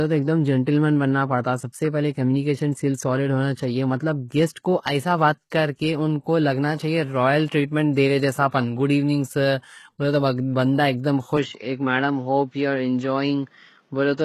تو اکدم جنٹلمن بننا پڑتا۔ سب سے پہلے کمیونکیشن سکلز سولیڈ ہونا چاہیے۔ مطلب گیسٹ کو ایسا بات کر کے ان کو لگنا چاہیے رائل ٹریٹمنٹ دے رہے جیسا۔ گڈ ایوننگ سر، بندہ اکدم خوش، مادم ہوپ یو اِن جوئنگ، بولے تو